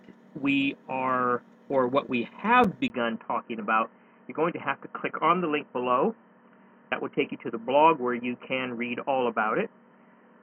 we are or what we have begun talking about, you're going to have to click on the link below. That will take you to the blog where you can read all about it.